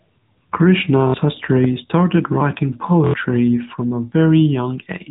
Krishnasastri started writing poetry from a very young